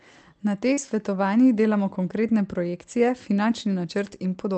Na teh svetovanjih delamo konkretne projekcije, finančni načrt in